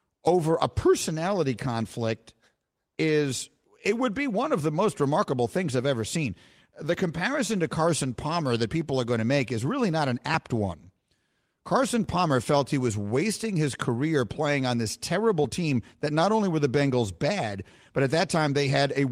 over a personality conflict is it would be one of the most remarkable things I've ever seen. The comparison to Carson Palmer that people are going to make is really not an apt one Carson Palmer felt he was wasting his career playing on this terrible team that not only were the Bengals bad, but at that time they had a